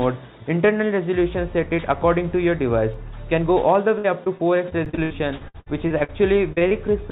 mode, internal resolution set it according to your device, can go all the way up to 4x resolution which is actually very crisp